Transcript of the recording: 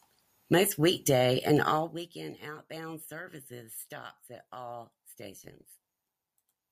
Most weekday and all weekend outbound services stops at all stations.